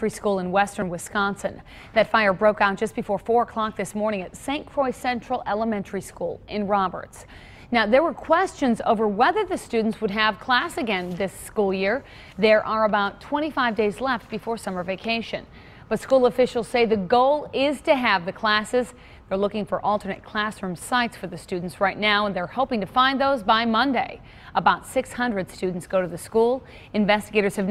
school in western Wisconsin. That fire broke out just before 4 o'clock this morning at St. Croix Central Elementary School in Roberts. Now, there were questions over whether the students would have class again this school year. There are about 25 days left before summer vacation. But school officials say the goal is to have the classes. They're looking for alternate classroom sites for the students right now, and they're hoping to find those by Monday. About 600 students go to the school. Investigators have